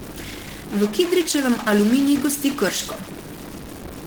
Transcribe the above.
V Kidričevem Aluminij gosti Krško.